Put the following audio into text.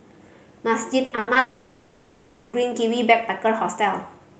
Masjid Ahmad Green Kiwi Backpacker Hostel